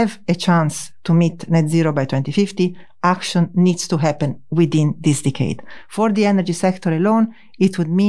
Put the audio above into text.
a chance to meet net zero by 2050, action needs to happen within this decade. For the energy sector alone, it would mean